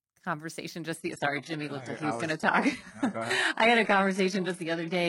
conversation just the sorry Jimmy looked no, like he was, was going to talk. No, go I had a conversation just the other day